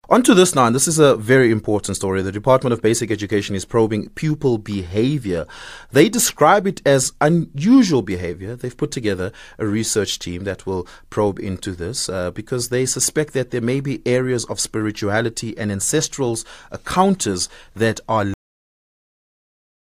Onto this now, this is a very important story. The Department of Basic Education is probing pupil behavior. They describe it as unusual behavior. They've put together a research team that will probe into this uh, because they suspect that there may be areas of spirituality and ancestral encounters that are